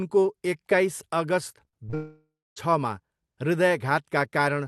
उनको एक्काइस अगस्त छमा हृदयाघातका कारण